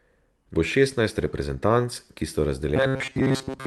bo šestnajst reprezentanc, ki so razdeljene v štiri skupine.